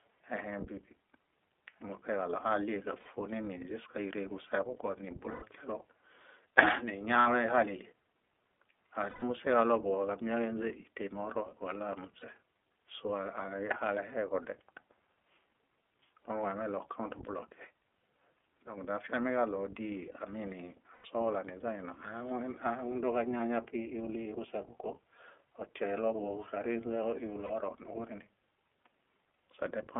bíḃi. Muṗeġaɭo aɭie káfuone min ĵuska íreġuse ṗoko niblokelo, niñaloihalili, aremuseġaɭoḃuġo kamiaġeinźe íteme oro walamuśe, sóo aleheġode moġomeɭo kõt bloke. Dõk doafiamiġaɭo díi aminiasohulaniźanina ahaŋue- ahaŋudoġaña ñapi íuliġuse ṗoko atianiɭoḃuġoġuxarinźelo íuli oro niġurini. Sadepã